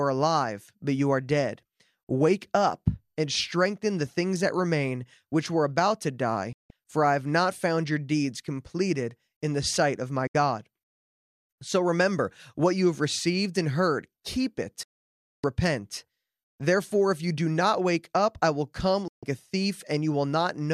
are alive, but you are dead. Wake up and strengthen the things that remain, which were about to die, for I have not found your deeds completed in the sight of my God. So remember, what you have received and heard, keep it repent. Therefore, if you do not wake up, I will come like a thief, and you will not